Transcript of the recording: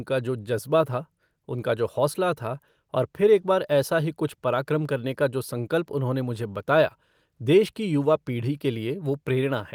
उनका जो ज़ज्बा था, उनका जो हौसला था और फिर एक बार ऐसा ही कुछ पराक्रम करने का जो संकल्प उन्होंने मुझे बताया, देश की युवा पीढ़ी के लिए वो प्रेरणा